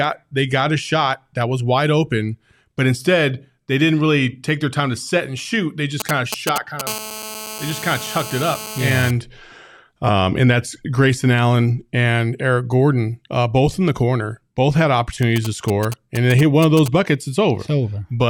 got they got a shot that was wide open, but instead they didn't really take their time to set and shoot. They just kind of shot, kind of they just kind of chucked it up yeah. and. Um, and that's Grayson Allen and Eric Gordon, uh, both in the corner. Both had opportunities to score, and they hit one of those buckets. It's over. It's over.